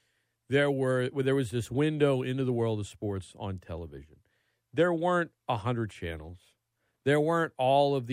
there were there was this window into the world of sports on television. There weren't a hundred channels. There weren't all of